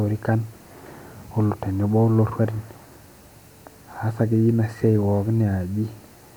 lolorikan olo tenebo olorruatin aas akeyie ina siai pookin iaji